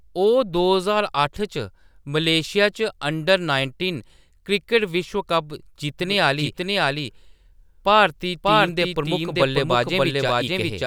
ओह्‌‌ दो ज्हार अट्ठ च मलेशिया च अंडर-नाइटींन क्रिकट विश्व कप जित्तने आह्‌‌‌ली भारती टीम दे प्रमुख बल्लेबाजें बिच्चा इक हे।